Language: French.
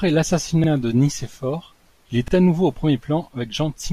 l'assassinat de Nicéphore, il est à nouveau au premier plan avec Jean